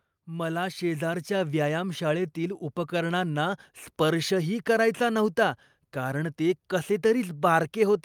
मला शेजारच्या व्यायामशाळेतील उपकरणांना स्पर्शही करायचा नव्हता कारण ते कसेतरीच बारके होते.